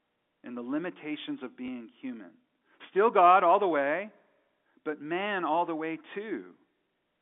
in the limitations of being human. Still God all the way, but man all the way too,